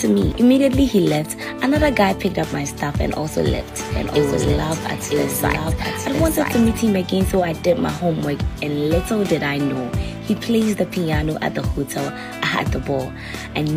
to me. Immediately, he left. Another guy picked up my stuff and also left it was love at first sight. i wanted to meet him again, so I did my homework, and little did I know, he plays the piano at the hotel. I had the ball. I